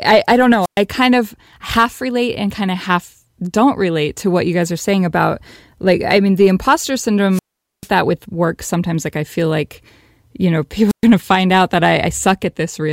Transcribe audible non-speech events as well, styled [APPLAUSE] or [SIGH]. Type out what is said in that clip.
I don't know, kind of half relate and kind of half don't relate to what you guys are saying about, like, I mean, the imposter syndrome, that with work sometimes. Like, I feel like, you know, [LAUGHS] people going to find out that I, I, suck at this